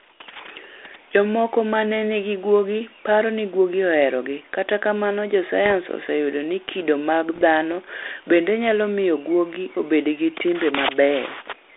Jomoko ma nigi guogi paro ni guogi oherogi, kata kamano josayans oseyudo ni kido mag dhano bende nyalo miyo guogi obed gi timbe mabeyo.